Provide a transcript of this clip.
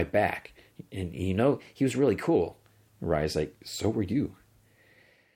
back and you know he was really cool Rya's like so were you